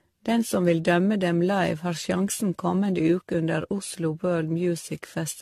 Den som vil dømme dem live, har sjansen kommende uke under Oslo World Music Festival.